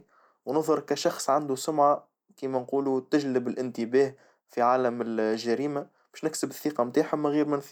وننظر كشخص عنده سمعة كيما نقولو تجلب الانتباه في عالم الجريمة، باش نكسب الثقة متاعهم من غير ما نصير